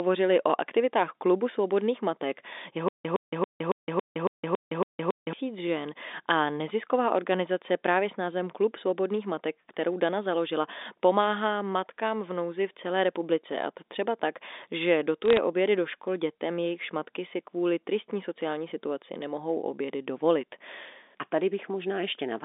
hovořili o aktivitách klubu svobodných matek. Jehož tisíc žen a nezisková organizace právě s názvem Klub svobodných matek, kterou Dana založila, pomáhá matkám v nouzi v celé republice a to třeba tak, že dotuje obědy do škol dětem, jejichž matky si kvůli tristní sociální situaci nemohou obědy dovolit. A tady bych možná ještě